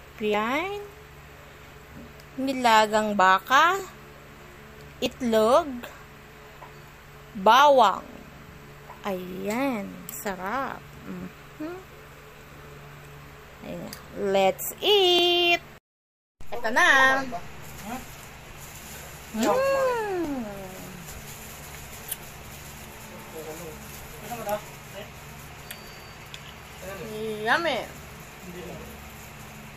yan. Nilagang baka, itlog, bawang. Ayan, sarap. Uh-huh. Ayan. Let's eat! Ito na! Mmm! Yummy! Hindi na.